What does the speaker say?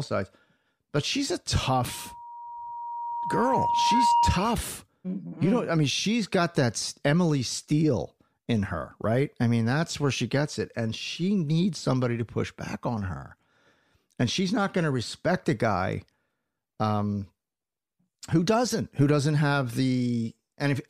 sides. But she's a tough girl. She's tough. Mm-hmm. You know, I mean, she's got that Emily Steele in her, right? I mean, that's where she gets it, and she needs somebody to push back on her, and she's not going to respect a guy um, who doesn't, who doesn't have the and if